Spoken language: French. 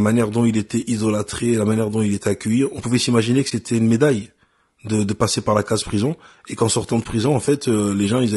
manière dont il était idolâtré, la manière dont il était accueilli, on pouvait s'imaginer que c'était une médaille de, passer par la case prison, et qu'en sortant de prison, en fait, euh, les gens, ils